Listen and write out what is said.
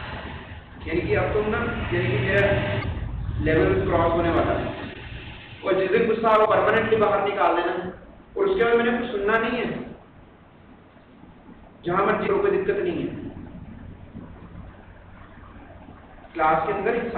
यानी कि अब तुम ना यानी कि मेरा लेवल क्रॉस होने वाला है और जिस दिन गुस्सा परमानेंटली बाहर निकाल देना और उसके बाद मैंने कुछ सुनना नहीं है जहां मर्जी करो कोई दिक्कत नहीं है क्लास के अंदर